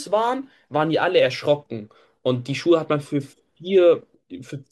waren, waren die alle erschrocken. Und die Schuhe hat man für vier, für